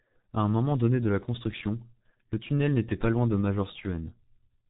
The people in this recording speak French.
À un moment donné de la construction, le tunnel n'était pas loin de Majorstuen.